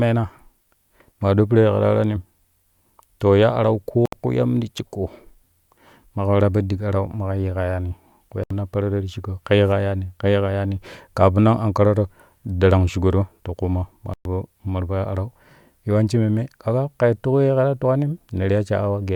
meena maa ɗo piree kɛ ta waranim to ya arau koo kpiyam ti shikko moƙa waraa po dik arau maƙa yukka yaani kpiyam nan perero ti shikko kɛ yikkani kɛ yikka yaani kafin nan ankararo darang shugoro shugoro kafin. An ankararo darang shugoro ti ƙuma ma po ma ti po ya arau yawanci memme ka ga kɛ tuku ye kɛ ta tukanim ne ti ya shaawa